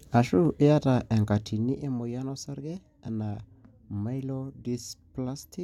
ashu iyata enkatini emoyian osarge ena myelodysplastic